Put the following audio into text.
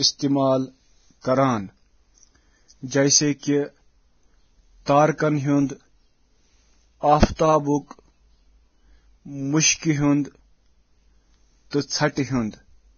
استعمال کران، یِمَن منٛز شٲمِل چھِ: